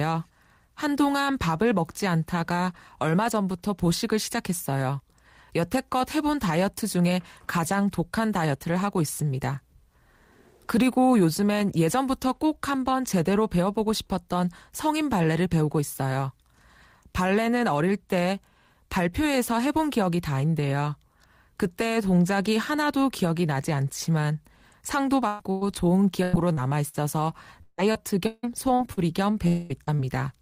한동안 밥을 먹지 않다가 얼마 전부터 보식을 시작했어요. 여태껏 해본 다이어트 중에 가장 독한 다이어트를 하고 있습니다. 그리고 요즘엔 예전부터 꼭 한번 제대로 배워보고 싶었던 성인 발레를 배우고 있어요. 발레는 어릴 때 발표에서 해본 기억이 다인데요. 그때 동작이 하나도 기억이 나지 않지만 상도 받고 좋은 기억으로 남아 있어서 다이어트 겸 소원풀이 겸 배우고 있답니다.